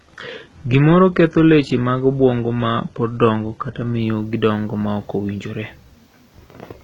Gimro ketho leche mag obwongo ma pod dongo kata miyo gidongo ma ok owinjore.